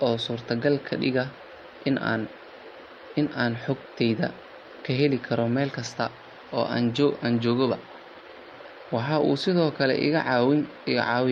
oo suurtagal ka dhiga in aan xogtayda ka heli karo meel kasta oo aan joogaba. Waxa uu sidoo kale iga caawiyaa